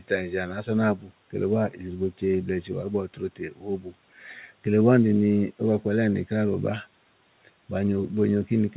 ìzità blɛ̀ɛ ìzialã ása ú nàáa bu kele ìzrigbo ce blɛ̀ɛ ìziwà ígbɔ ɔwɔ tro tè wòó bu kele búá úni ɖi ni ówó ba kpalíà kláɖobá bo nyo kíni